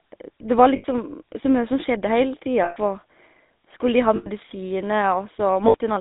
det var liksom så mye som skjedde heile tida, for skulle de ha medisiner, og så måtte en